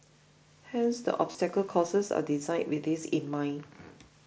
hence the obstacle courses are designed with this in mind